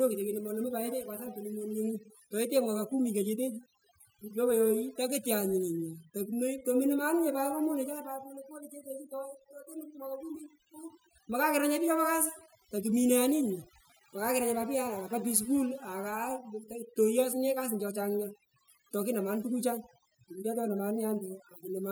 kidogo tokenomo nomo pat yeteyi kwa sapapu tomi monunge ngwun toyitye mwaka kumi tochetechu chupo koyoyi tokutya nenyunya, tome tokunomanunye pat ngo monecha pat pole pole chetechu yo toteno mwaka kumi mo mokokiranye pich chopo kosu tokumi nenyu ani mokakiranye pat pich apa pich sukul aka aay toighane kasin chochang nya tokinamanu tukucha tukucha chonomanye ante akunomanu